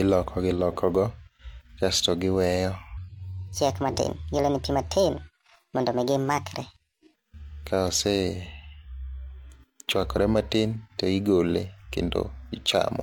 goloko giloko go kasto giweyo chiek matin gi olo ne pi matin mondo mi gimakre ,ka osechuakore matin to igole kendo ichamo